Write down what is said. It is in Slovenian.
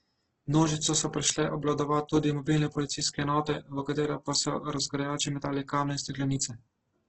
Množico so prišle obvladovat tudi mobilne policijske enote, v katere pa so razgrajači metali kamne in steklenice.